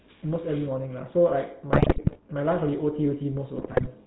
almost every morning lah so like my my lunch will be O_T_O_T most of the time